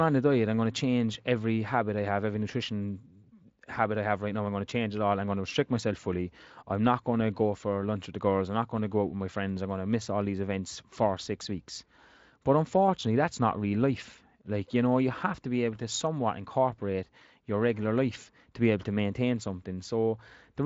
on a diet. I'm going to change every habit I have, every nutrition habit I have right now. I'm going to change it all. I'm going to restrict myself fully. I'm not going to go for lunch with the girls. I'm not going to go out with my friends. I'm going to miss all these events for six weeks. But unfortunately, that's not real life. Like, you know, you have to be able to somewhat incorporate your regular life to be able to maintain something. So, the